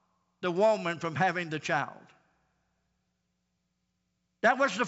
the woman from having the child. That was the,